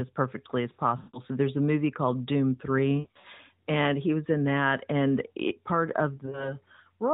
as perfectly as possible. So there's a movie called Dhoom 3 and he was in that and it, part of the